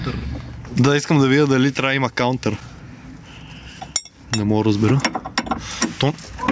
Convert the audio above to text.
Да, искам да видя дали трябва да има каунтър. Не мога да разбера. Тон...